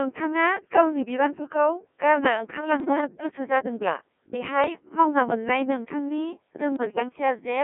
नोंथाङा गावनि बिबानफोरखौ गारना ओंखारलांनो गोसो जादोंब्ला बेहाय मावना मोन्नाय नोंथांनि रोंमोनदांथिआ